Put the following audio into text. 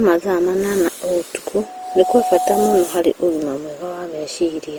mathaa manana o ũtukũ nĩ kwa bata mũno harĩ ũgima mwega wa meciria.